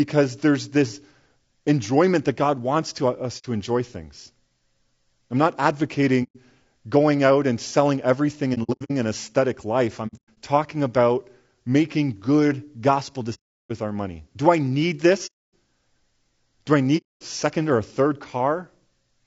because there's this enjoyment that God wants to, uh, us to enjoy things. I'm not advocating going out and selling everything and living an aesthetic life. I'm talking about making good gospel decisions with our money. Do I need this? Do I need second or a third car?